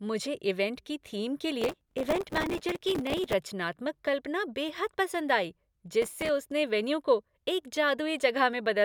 मुझे इवेंट की थीम के लिए इवेंट मैनेजर की नई रचनात्मक कल्पना बेहद पसंद आई जिससे उसने वेन्यू को एक जादुई जगह में बदल